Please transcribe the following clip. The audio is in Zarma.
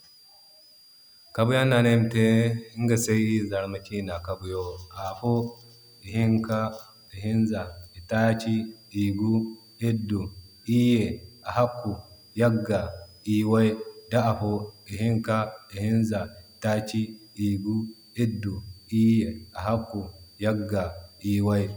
Kabuyan no ane ayma te iga se iri Zarma ciina kabuyano. Afo, i hink, i hinza, i taci, Iguu, iddu, iiye hakku yagga, i way. I way kinde fo, i